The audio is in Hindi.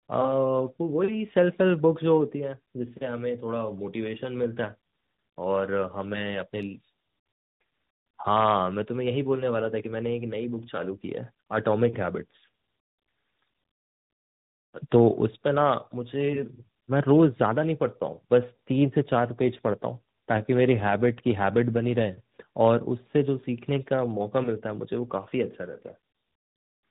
अ, वो- वही सेल्फ हेल्प बुक्स जो होती हैं जिससे हमें थोड़ा मोटिवेशन मिलता है और हमें अपने हाँ मैं तुम्हें यही बोलने वाला था कि मैंने एक नई बुक चालू की है एटॉमिक हैबिट्स तो उसमें ना मुझे मैं रोज ज्यादा नहीं पढ़ता हूँ बस तीन से चार पेज पढ़ता हूँ ताकि मेरी हैबिट की हैबिट बनी रहे और उससे जो सीखने का मौका मिलता है मुझे वो काफी अच्छा रहता है